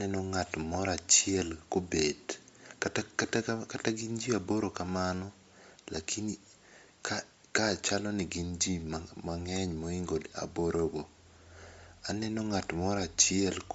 aneno ng'at moro achiel kobet. Kata gin jii aboro ka mano lakini kae chal ni gin nitie ji mangeny ma oingo aboro go. Aneno ng'at moro achiel